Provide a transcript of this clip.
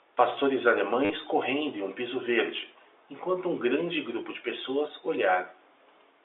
Pastores alemães correndo em um piso verde, enquanto um grande grupo de pessoas olhar.